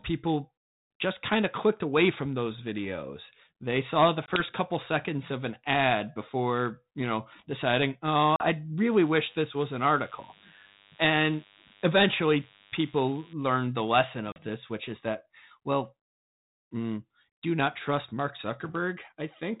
people just kind of clicked away from those videos. They saw the first couple seconds of an ad before, you know, deciding, oh, I really wish this was an article. And eventually people learned the lesson of this, which is that, well, mm, do not trust Mark Zuckerberg, I think,